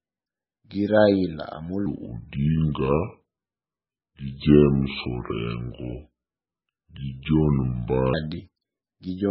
gi Raila Amolo Odinga, gi James Orengo, gi John Mbadi gi